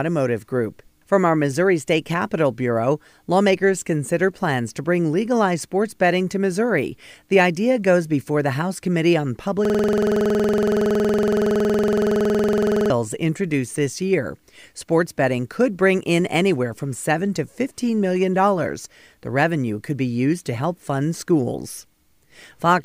Automotive Group. From our Missouri State Capitol Bureau, lawmakers consider plans to bring legalized sports betting to Missouri. The idea goes before the House Committee on Public bills introduced this year. Sports betting could bring in anywhere from 7 to $15 million. The revenue could be used to help fund schools. Fox